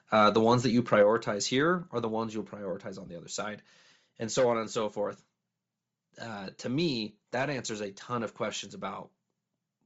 Uh, the ones that you prioritize here are the ones you'll prioritize on the other side and so on and so forth. Uh, to me, that answers a ton of questions about